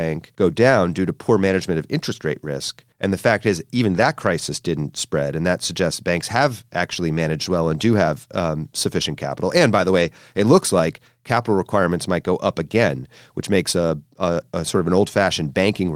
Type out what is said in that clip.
Bank go down due to poor management of interest rate risk. And the fact is, even that crisis didn't spread, and that suggests banks have actually managed well and do have um, sufficient capital. And by the way, it looks like capital requirements might go up again, which makes a, a, a sort of an old-fashioned banking